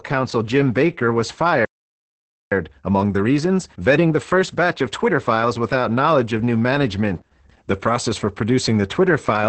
Counsel Jim Baker was fired. Among the reasons, vetting the first batch of Twitter files without knowledge of new management. The process for producing the Twitter files